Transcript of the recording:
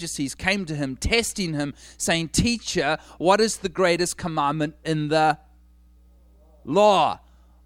Sadducees came to him, testing him, saying, Teacher, what is the greatest commandment in the law?